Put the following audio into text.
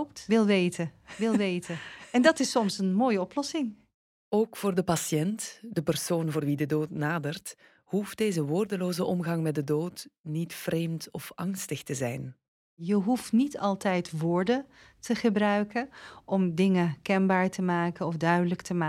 wil weten. en dat is soms een mooie oplossing. Ook voor de patiënt, de persoon voor wie de dood nadert, hoeft deze woordeloze omgang met de dood niet vreemd of angstig te zijn. Je hoeft niet altijd woorden te gebruiken om dingen kenbaar te maken of duidelijk te